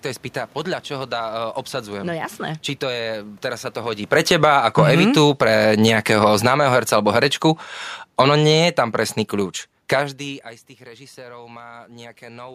spýta, podľa čoho dá, e, obsadzujem. No jasné. Či to je, teraz sa to hodí pre teba, ako mm-hmm. Evitu, pre nejakého známeho herca alebo herečku. Ono nie je tam presný kľúč. Každý aj z tých režisérov má nejaké